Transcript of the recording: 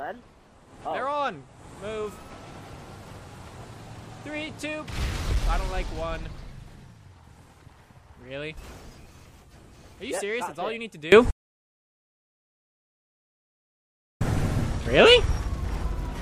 On, oh. They're on! Move! Three, two! I don't like one. Really? Are you yep, serious? That's, that's all it. you need to do? Really?